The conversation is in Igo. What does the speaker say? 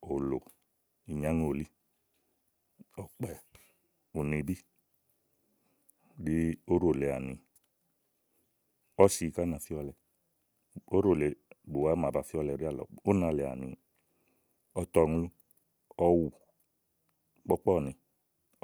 òlò ìnyáŋòlí, ɔ̀kpɛ ùnibí ɖí óɖò lèe àni ɔ̀sì ká na fíɔlɛ óɖò lèe máa ba fíɔlɛ ɖíàlɔ únàlèe àni ɔ̀tɔŋlú, ɔ̀wù kpɔkpɔ̀ɔ ni,